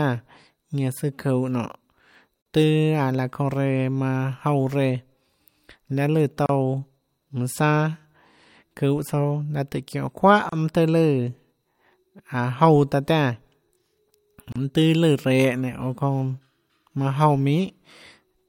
tiánã ñaã søã çuhå nonê tøâ laã çounã reã manã jouã reã lahê lùã touã manã sanâ çuhå tsouã laã táhå çiónhå çuáhà mønâ tøhê lùã áhå jouã taã tiánã mønâ tøhê lùã rehå nénå oå çounã manã jouã minhà